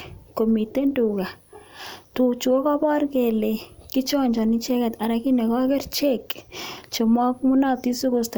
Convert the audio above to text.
komiten tukaa, tuchu ko kobor kelee kichonjoni icheket anan kinoko kerichek chemongunotin sikosto